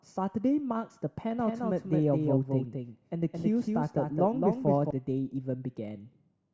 Saturday marks the penultimate day of voting and the queue started long before the day even began